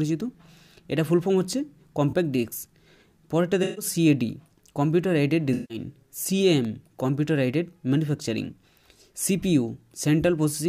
পরিচিত এটা full form হচ্ছে কম্প্যাক্ট ডিস্ক পরেরটা দেখব CAD computer aided design CM computer aided manufacturing CPU central processing